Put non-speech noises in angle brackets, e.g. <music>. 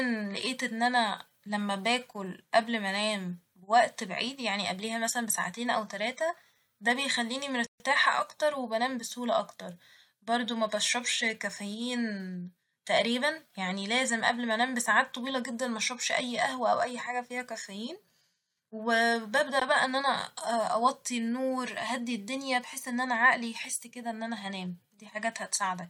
لقيت إن أنا لما باكل قبل ما أنام بوقت بعيد ، يعني قبليها مثلا بساعتين أو تلاتة ده بيخليني مرتاحة أكتر وبنام بسهولة أكتر ، برضه مبشربش كافيين <hesitation> تقريبا يعني لازم قبل م أنام بساعات طويلة جدا مشربش اي قهوة او اي حاجة فيها كافيين ، و ببدأبقى إن أنا <hesitation> أ- أوطي النور اهدي الدنيا بحيث ان عقلي يحس ان انا هنام ، دي حاجات هتساعدك